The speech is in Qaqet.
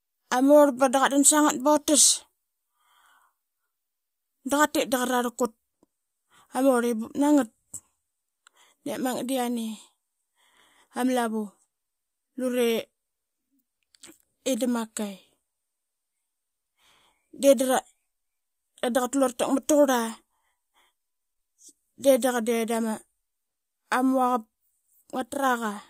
Orl da qatdan sangat botas. Da qatit da qa rarlgut na ma orl i bup nangat, de magat da i yani ama lavu lure i da make de dra, qatlu ratakmat taqurla de da qa ma muaqavap ngatraqa